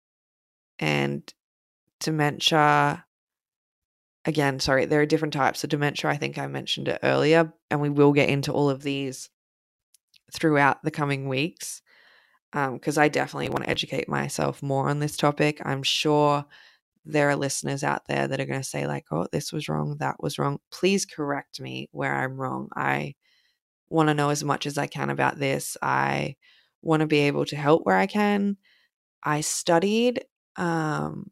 And dementia again, sorry, there are different types of dementia. I think I mentioned it earlier, and we will get into all of these throughout the coming weeks because um, I definitely want to educate myself more on this topic. I'm sure there are listeners out there that are going to say, like, oh, this was wrong, that was wrong. Please correct me where I'm wrong. I want to know as much as I can about this. I want to be able to help where I can. I studied um,